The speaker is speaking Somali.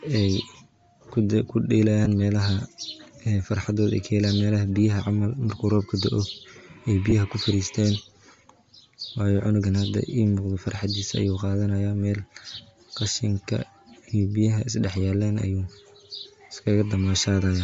kudelaan alaabta meel qashinka iyo biyaha is dex yaalan ayuu ku ciyaaraya.